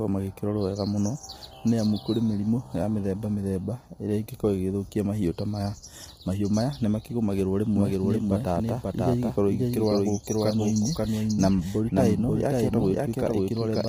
magĩkĩrorwo wega mũno, nĩamu kũrĩ mĩrimũ ya mĩthemba mĩthemba ĩrĩa ĩngĩkorwo ĩgĩthũkia mahiũ ta maya, mahiũ maya nĩmakĩgũmagĩrwo rĩmwe nĩ batata iria ingĩkorwo ikĩrwaragwo gũkũ kanua-inĩ, na mbũri ta ĩno yakĩhota gũgĩtuĩka ĩkĩrware